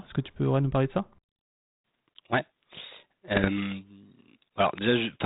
Est-ce que tu pourrais nous parler de ça Ouais. alors déjà, je,